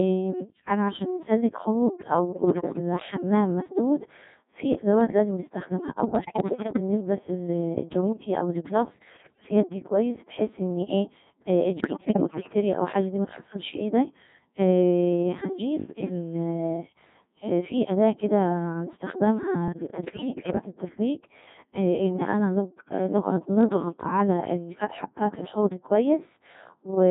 أنا عشان انسكل حوض او حمام مسدود في أدوات لازم نستخجمهي. اول حاجة لازم نلبس الجوانتي او القلافز في يدي اكويس ابحيث ان الجراثيم والبكتيريا متحصلشي ايداي.. وفي أداة كدا عنستخدماه للتسليك وهي أداة التسليك، ان انا نقعد نضغط على الفتحة ابتاعة الحوض اويس